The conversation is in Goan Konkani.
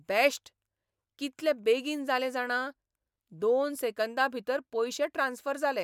बॅश्ट. कितले बेगीन जालें जाणा, दोन सेकंदां भितर पयशे ट्रांस्फर जालें.